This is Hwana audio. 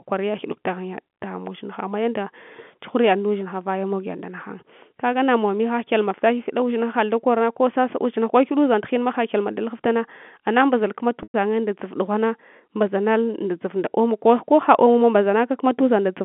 kwakwari ghiduk taghung yad baghun mushinha amma yanda chughur yad ndushingha vayemog yad nda naghang kakanamo minagha vita ghaghida ushinghe hal dakoro kosasa ushinghs kogniduf udzang tughinmahalsyalma dalughuftan anambazal kumma tudzanye nda dzov dughwanngmba zanal dzov nda oma ko gha omcwa notp